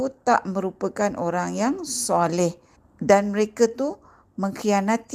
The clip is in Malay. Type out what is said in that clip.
tak merupakan orang yang soleh dan mereka tu mengkhianati